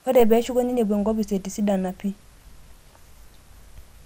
Ero peeeshukunye neinepu enkopis etisidana pii